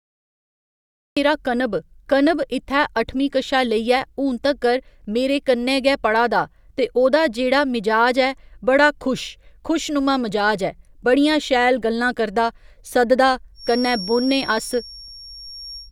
मेरा कनब कनब इत्थै अट्ठमीं कशा लैइयै हून तगर मेरे कन्ने गै पढ़ा दा ते ओह्दा जेह्ड़ा मिजाज ऐ बड़ा खुश खुश नुमा मिजाज ऐ बड़ियां शैल गल्लां करदा सद्ददा कन्नै बौह्न्ने अस